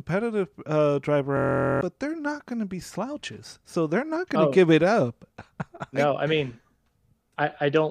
competitive uh, driver but they're not going to be slouches, so they're not going to oh, give it up. no, I mean, I, I don't